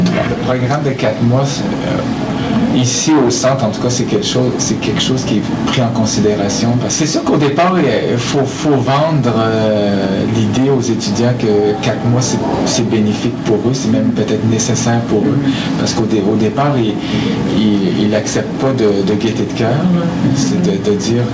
2003. Le programme de quatre mois euh, ici au centre, en tout cas, c'est quelque chose, qui est pris en considération. C'est sûr qu'au départ, il faut, vendre euh, l'idée aux étudiants que quatre mois, c'est bénéfique pour eux, c'est même mm. peut-être nécessaire pour eux, mm. parce qu'au départ, il n'accepte pas de, de, gaieté de cœur. C'est de, dire